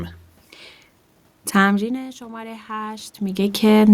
تمرین شماره هشت میگه که